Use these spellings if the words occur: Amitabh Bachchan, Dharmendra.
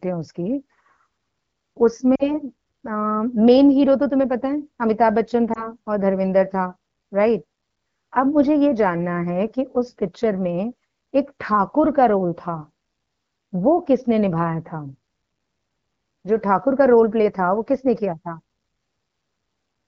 हैं उसकी उसमें मेन हीरो तो तुम्हें पता है अमिताभ बच्चन था और धर्मेंद्र था राइट अब मुझे ये जानना है कि उस पिक्चर में एक ठाकुर का रोल था वो किसने निभाया था जो ठाकुर का रोल प्ले था वो किसने किया था